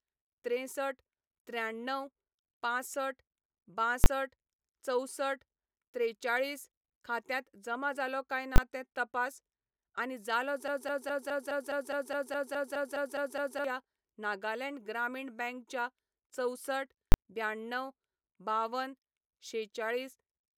त्रेंसठ त्र्याण्णव पांसठ बांसठ चवसठ त्रेचाळीस खात्यांत जमा जालो काय ना तें तपास, आनी जालो रुपया नागालँड ग्रामीण बँक च्या चवसठ ब्याण्णव बावन शेचाळीस